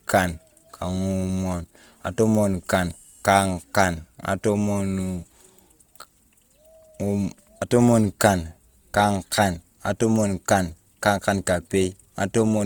kang’amuun ngatomonkan kang’akan ngatomonkan kang’akankapei ngatomonkan